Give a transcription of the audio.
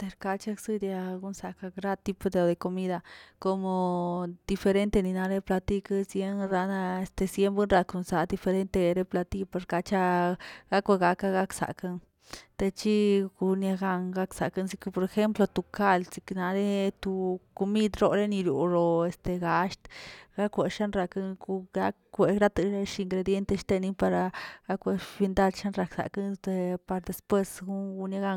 stakkachi kzedawgan saka gratip ka de comida como diferente ninaꞌ le platiy kosia ranaꞌ este sien kosia kon saꞌa diferente replatiyo parkacha gako gakə kakꞌsakeꞌ, techi gone gan akan ziꞌ por ejemplo tu kald siknale to komid kogrorolə o este gallt konsgaraken kwgak kwerate shirakwꞌ yenteshteni para akwe byendad ransakeꞌn de par después goni gak